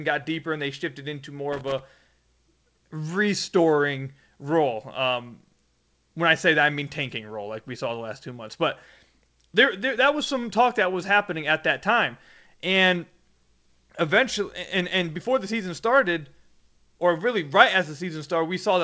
got deeper and they shifted into more of a restoring role. Um, when I say that, I mean tanking role, like we saw the last two months. But there, there, that was some talk that was happening at that time, and eventually, and and before the season started, or really right as the season started, we saw